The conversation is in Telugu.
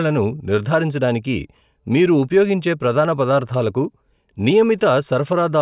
ధరలను నిర్ధారించడానికి మీరు ఉపయోగించే ప్రధాన పదార్థాలకు నియమిత సరఫరాదారును